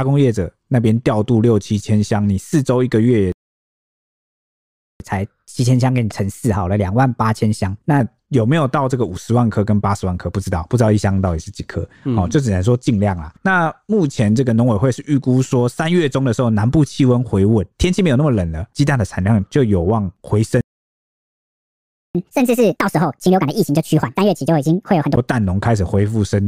工业者那边调度六七千箱，你四周一个月也才七千箱，给你乘四好了，两万八千箱。那有没有到这个五十万颗跟八十万颗？不知道，不知道一箱到底是几颗，哦，就只能说尽量啦。那目前这个农委会是预估说，三月中的时候，南部气温回稳，天气没有那么冷了，鸡蛋的产量就有望回升，甚至是到时候禽流感的疫情就趋缓，三月起就已经会有很多蛋农开始恢复生